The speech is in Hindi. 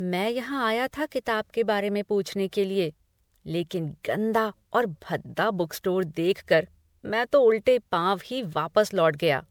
मैं यहाँ आया था किताब के बारे में पूछने के लिए, लेकिन गंदा और भद्दा बुक स्टोर देखकर, मैं तो उल्टे पाँव ही वापस लौट गया।